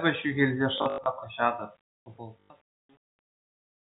ҫӳхелсе шӑтнӑ кӑҫатӑ, тӑпӑлса тухнӑ пушмак...